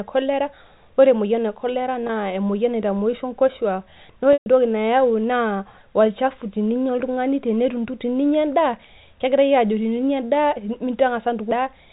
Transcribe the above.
e colera ,ore emoyian e colera naa emoyian naitamoisho nkoshuak na ore entoki nayau naa olchafu teninya oltungani, teninya endaa kegirai ajo teninyaa endaa tangasa